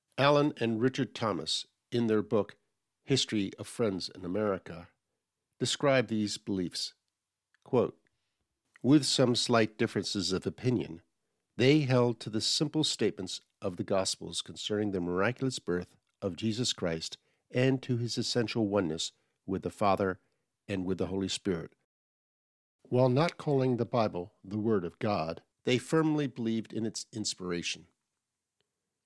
Allen and Richard Thomas, in their book History of Friends in America, describe these beliefs. Quote, With some slight differences of opinion, they held to the simple statements of the Gospels concerning the miraculous birth of Jesus Christ and to his essential oneness with the Father and with the Holy Spirit. While not calling the Bible the Word of God, they firmly believed in its inspiration.